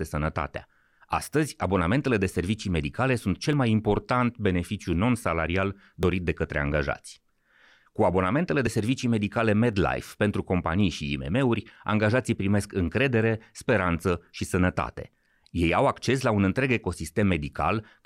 sănătatea. Astăzi, abonamentele de servicii medicale sunt cel mai important beneficiu non-salarial dorit de către angajați. Cu abonamentele de servicii medicale MedLife pentru companii și IMM-uri, angajații primesc încredere, speranță și sănătate, ei au acces la un întreg ecosistem medical